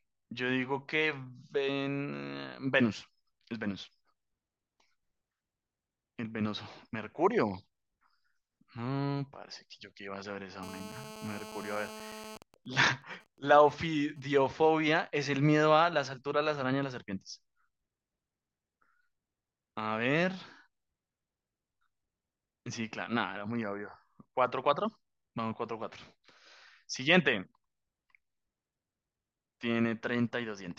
Yo digo que ven... Venus. Es Venus. El venoso. Mercurio. No, parce, que yo que iba a saber esa vaina. Mercurio, a ver. La, la ofidiofobia es el miedo a las alturas, las arañas, las serpientes. A ver. Sí, claro, nada, era muy obvio. Cuatro cuatro, Vamos, cuatro cuatro. Siguiente. Tiene 32